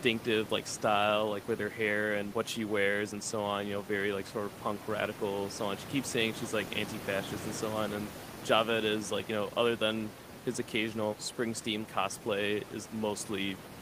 distinctive like style like with her hair and what she wears and so on you know very like sort of punk radical so on she keeps saying she's like anti-fascist and so on and javed is like you know other than his occasional springsteen cosplay is mostly